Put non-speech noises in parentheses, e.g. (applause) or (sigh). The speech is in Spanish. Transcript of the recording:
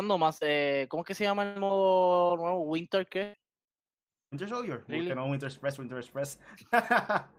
más. Eh, ¿Cómo es que se llama el modo nuevo? ¿Winter qué? Winter Soldier. Winter Express, Winter Express. (laughs)